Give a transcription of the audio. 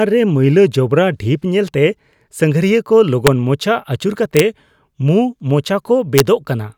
ᱨᱮ ᱢᱟᱹᱭᱞᱟᱼᱡᱚᱵᱨᱟ ᱰᱷᱤᱯ ᱧᱮᱞᱛᱮ ᱥᱟᱸᱜᱷᱟᱨᱤᱭᱟᱹ ᱠᱚ ᱞᱚᱜᱚᱱ ᱢᱚᱪᱟ ᱟᱹᱪᱩᱨ ᱠᱟᱛᱮ ᱢᱩᱼᱢᱚᱪᱟ ᱠᱚ ᱵᱮᱫᱚᱜ ᱠᱟᱱᱟ ᱾